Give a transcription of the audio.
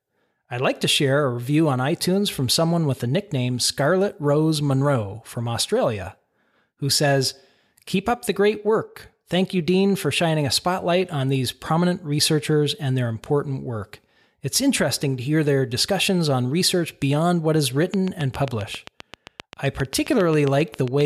I'd like to share a review on iTunes from someone with the nickname Scarlet Rose Monroe from Australia, who says, Keep up the great work. Thank you, Dean, for shining a spotlight on these prominent researchers and their important work. It's interesting to hear their discussions on research beyond what is written and published. I particularly like the way